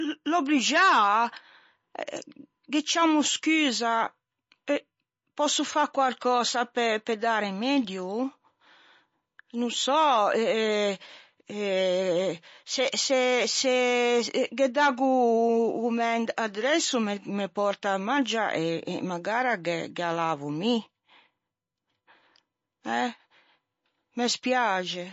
l'ò bruxiâ ghe ciammo scusa, pòsso fâ quarcösa pe dâ remeddio? No sò eh se se ghe daggo o mæ addresso me pòrta a maggia e magara ghe a lavo mi eh? Me spiâxe